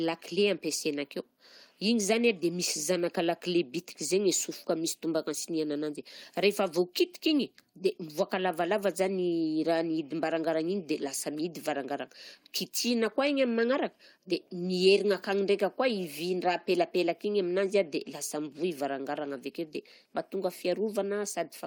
lakile ampiasaina akeo, igny zany a dia misy zanaka lakile bitika zegny asofoka misy dombaka ansinihana ananjy, rehefa voakitika igny dia mivoaka lavalava zany rahan'ny hidim-barangaragna igny dia lasa mihidy varangaragna, kitihina koa igny amin'ny magnaraka dia miherigna akagny ndraika koa i vin-draha pelapelaka igny aminanzy a dia lasa mivoy varangarana avy akeo dia mahatonga fiarovana sady